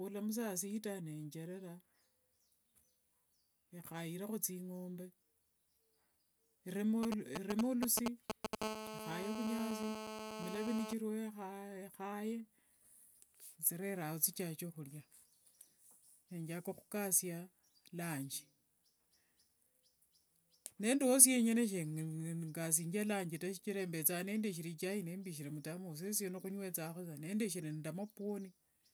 khula musa sita nenjerera, ekhayirekho thingombe, reme olusi, khaye ovunyasi, milavi nichiriwo ekhaye thirerere ao thichache khuria, nenjaka khukatsia lunch, nendiwo shenyene shengasingia lunch tawe, shichira embethanga nindekhere ichai nimbishire muthamos, lano khunywethangakho saa nimba ninteshere nda amapuoni.